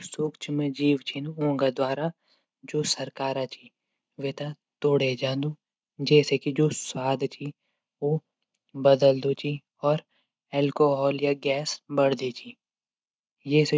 सुक्ष्म जीव छन ऊंका द्वारा जू सरकार वे थे तोडे जांदू जैसे कि जू स्वाद च उ बदलदू च एल्कोहल गैस बढदी च ये